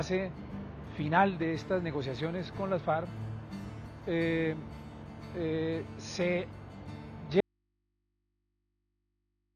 fase final de estas negociaciones con las FARC, eh, eh, se lleven mm,